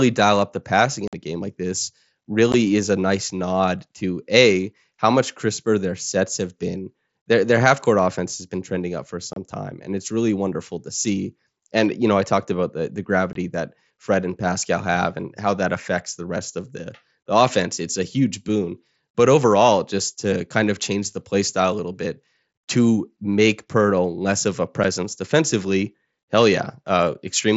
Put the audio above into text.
dial up the passing in a game like this really is a nice nod to a how much crisper their sets have been. Their their half court offense has been trending up for some time, and it's really wonderful to see. And you know, I talked about the the gravity that Fred and Pascal have, and how that affects the rest of the the offense. It's a huge boon. But overall, just to kind of change the play style a little bit to make Poeltl less of a presence defensively, hell yeah, uh, extremely